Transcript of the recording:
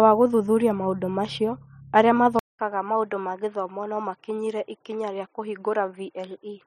wa gũthuthuria maũndũ macio, arĩa mathondekaga maũndũ ma gĩthomo no makinyĩre ikinya rĩa kũhingũra VLE